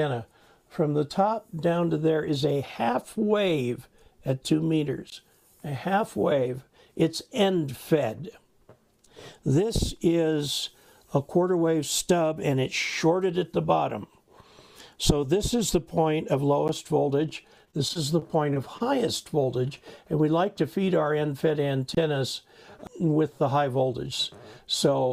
antenna. From the top down to there is a half wave at two meters. A half wave. It's end fed. This is a quarter wave stub and it's shorted at the bottom. So this is the point of lowest voltage. This is the point of highest voltage. And we like to feed our end-fed antennas with the high voltage. So